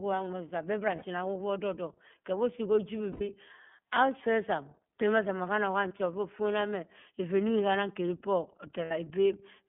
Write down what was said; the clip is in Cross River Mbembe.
mohuwa nwo ozizah. Beh bra china howa ododok. Khewosii gho jibhi bii assii ezam, tema ezam ohanoham cho iffa ofana meh effa eringhi kha arankeri poh tara ebeb